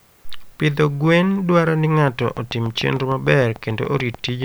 Pidho gwen dwaro ni ng'ato otim chenro maber kendo orit tijno